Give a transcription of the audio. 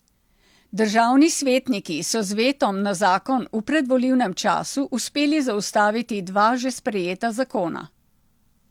Državni svetniki so z vetom na zakon v predvolilnem času uspeli zaustaviti dva že sprejeta zakona.